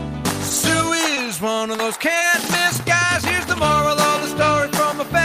Suh is one of those can't miss guys. Here's the moral of the story from a fan